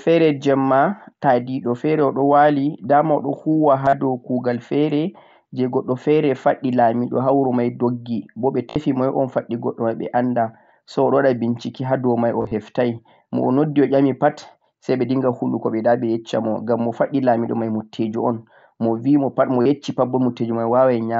feere jeemma ta'di ɗo feere o ɗo wali dama o ɗo huwa ha dow kuugal feere jee goɗɗo feere faɗɗi laamiiɗo ha wuro may doggi bo ɓe tefi moy on faɗɗi goɗɗo may ɓe annda say o ɗo waɗa 'bincike' ha dow may o heftay. Mo o noddi ha wuro may pat say ɓe hulugo ɓi yiɗa mo yeccamo ngam mo faɗɗi laamiiɗo may mutteejo un mo bi mo pat, mo yecci pat mutteejo may waaway